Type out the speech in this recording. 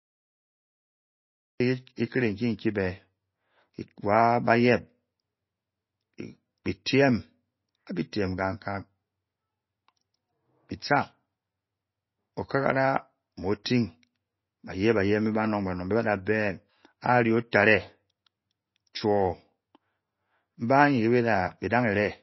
soy mke nkebe wa ba yep be them lyme a be tyme ke ku guang be tah opakala nmo theng baye baye mbe kanong a ye otare chor mhe aye kela be